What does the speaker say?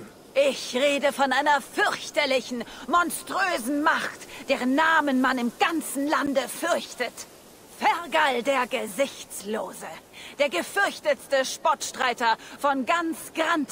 Ich rede von einer fürchterlichen, monströsen Macht, deren Namen man im ganzen Lande fürchtet. Fergal der Gesichtslose. Der gefürchtetste Spottstreiter von ganz